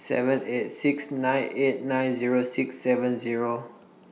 seven eight six nine eight nine Zero six seven Zero